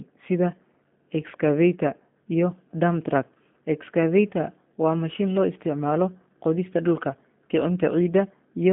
sida excavator iyo dump truck. Excavator waa mashiin loo isticmaalo qodista dhulka, kicinta ciidda, iyo